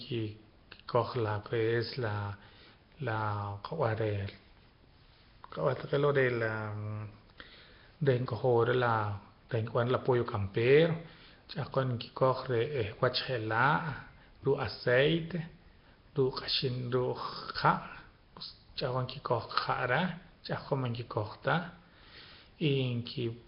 nkikoj lo ke es la laa qa'b'eh re' qa'beh taqee' loo' reh laa reh nkojoora laa reh nkib'an la pollo campero ch'ahqon nkikoj re'ee wach je'laa' ruu' aceite ruu' q'axin ruu' ha' ch'ahqon nkikoj ha' reh ch'ahqon man kikoj ta y